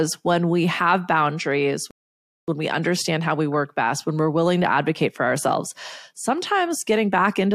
when we have boundaries when we understand how we work best when we're willing to advocate for ourselves sometimes getting back into